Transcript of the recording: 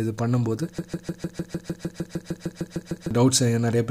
இது பண்ணும்போது டவுட்ஸ் நிறைய பேர்